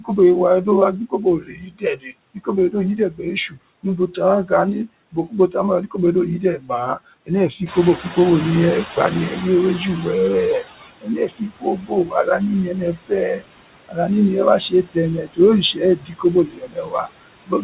ikobo we wa we dikobo we yide re di ikobo we do yide gbe tsu ni ubo kubo ti a aghan magha di ikobo we di o yede gha ghan, ene ee fe ikobo ki iboko ara nini owun ene fe teri gin oritse ee koba ikobo lele ene wa, biri